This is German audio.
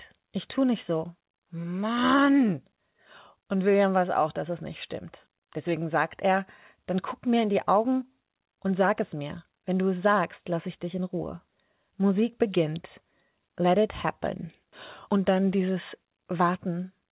ich tu nicht so. Mann! Und William weiß auch, dass es nicht stimmt. Deswegen sagt er, dann guck mir in die Augen und sag es mir. Wenn du es sagst, lasse ich dich in Ruhe. Musik beginnt. Let it happen. Und dann dieses Warten.